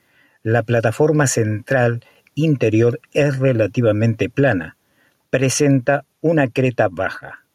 La plataforma central interior es relativamente plana, presenta una cresta baja.